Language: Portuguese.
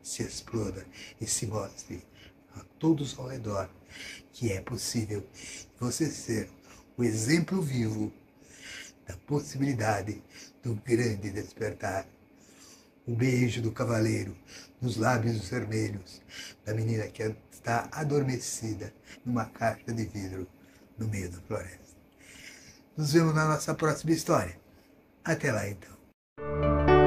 se exploda e se mostre a todos ao redor que é possível você ser o exemplo vivo da possibilidade do grande despertar. O beijo do cavaleiro nos lábios vermelhos da menina que está adormecida numa caixa de vidro no meio da floresta. Nos vemos na nossa próxima história. Até lá então.